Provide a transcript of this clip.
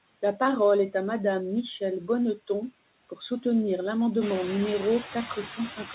La parole est à Madame Michèle Bonneton, pour soutenir l’amendement numéro quatre cent